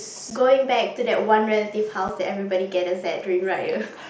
going back to that one relative house that everybody gathers at during Raya